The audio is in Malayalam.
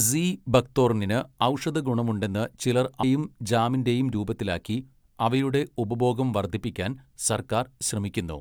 സീ ബക്ക്തോർണിന് ഔഷധഗുണമുണ്ടെന്ന് ചിലർ ജ്യൂസിന്റെയും ജാമിന്റെയും രൂപത്തിലാക്കി അവയുടെ ഉപഭോഗം വർദ്ധിപ്പിക്കാൻ സർക്കാർ ശ്രമിക്കുന്നു.